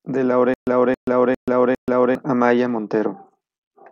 de "La Oreja Amaia Montero.